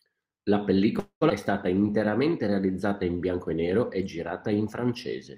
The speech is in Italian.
La pellicola è stata interamente realizzata in bianco e nero e girata in francese.